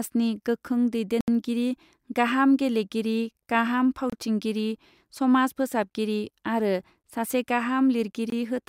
समाजनि गोखों दैदेनगिरि गाहाम गेलेगिरि गाहाम फावथिंगिरि समाज फोसाबगिरि आरो सासे गाहाम लिरगिरि